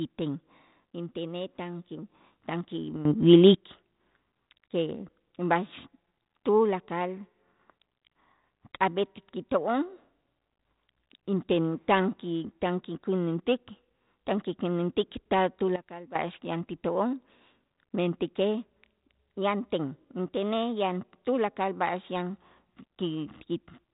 kiten, intenej tan ki tan ki- kiwilik que b'a'ax tulakal k'ab'et kito'on inten tan ki tan kikänäntik tan kikänäntik tak tulakal b'a'ax yan ti to'on, mentäkej yanten, intenej yan tulakal b'a'ax yan ki- kitz'eek